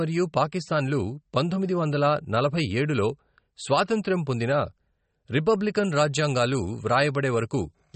మరియు పాకిస్తాన్లు పంతొమ్మిది వందల నలభై ఏడులో స్వాతంత్ర్యం పొందినా, రిపబ్లికన్ రాజ్యాంగాలు వ్రాయబడే వరకు